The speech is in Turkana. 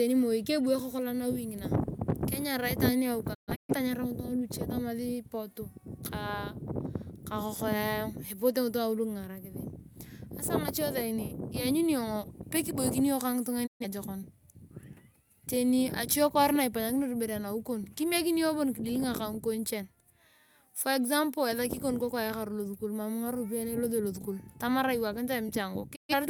tani moi kebu ekokolan nawi ngina kenyarai itaani ni awi kangina tama ngitunga luche pota kakokoe ayong epote ngitunga ngulu kingarakis ngache saini pe kibakinosi iyong ka ngitunga niajokoni tani achekwaar na ipanyakinor ibore anawi kona kimekin iyong bon kidealinga ka ngikon chan for example esaki ikoku kong ayakar losukul mam ngaropiyae na elosio tamarae iwakinitae emchango kinrar tu